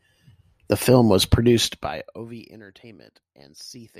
The film was produced by Ovie Entertainment and SeeThink